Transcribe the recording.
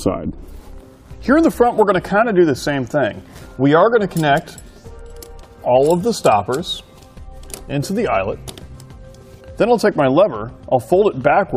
side. Here in the front, we're gonna kinda do the same thing. We are gonna connect all of the stoppers into the eyelet. Then I'll take my lever, I'll fold it backward